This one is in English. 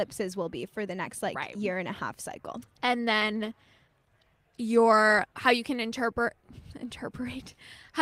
eclipses will be for the next like right. year and a half cycle. And then your how you can interpret interpret how